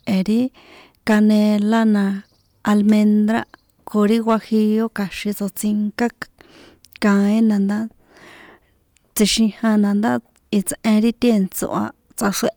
ri canela na almendra ko ri guajillo kja̱xin tsotsínka na ndá tsjixijan na ndá itsꞌe ri tꞌèntso̱ a tsꞌaxrjehe